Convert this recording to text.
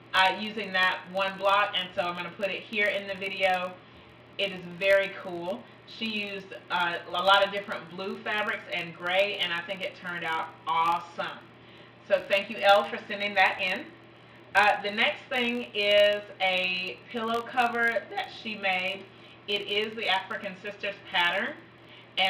uh, using that one block and so I'm going to put it here in the video. It is very cool. She used uh, a lot of different blue fabrics and gray and I think it turned out awesome. So thank you L for sending that in. Uh, the next thing is a pillow cover that she made. It is the African Sisters pattern and